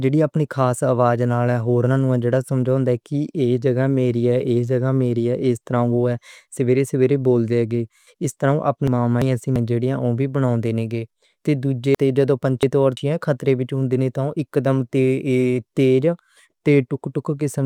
جیڑی اپنی خاص آواز نال ہورنوں ای سمجھاؤندی اے، ای جگہ میری اے، ای جگہ میری اے، اس طرح او سویرے سویرے بول دے گے۔ اس طرح او اپنی سیما نوں بندوں ہو جانے۔ تے دوجے تور تے پنچھیان جدوں خطرے نوں جانند، پنچھی اک دوجے دی جسٹ نال ٹک ٹک دی سنگ